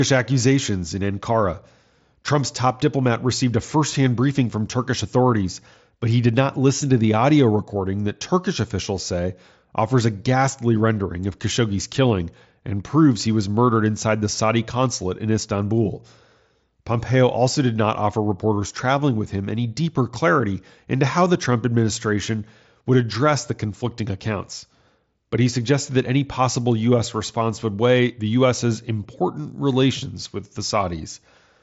accusations in Ankara. Trump's top diplomat received a firsthand briefing from Turkish authorities, but he did not listen to the audio recording that Turkish officials say offers a ghastly rendering of Khashoggi's killing and proves he was murdered inside the Saudi consulate in Istanbul. Pompeo also did not offer reporters traveling with him any deeper clarity into how the Trump administration would address the conflicting accounts but he suggested that any possible U.S. response would weigh the U.S.'s important relations with the Saudis.